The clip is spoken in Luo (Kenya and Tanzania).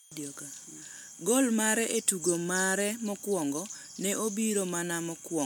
Goal mare e tugo mare mokwongo, ne obiro mana mokuongo.